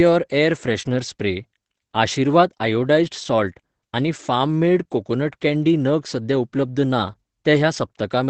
air freshener spray, Aashirvaad iodized salt आनी farm made coconut candy नग सद्या उपलब्ध ना, ते ह्या सपत्का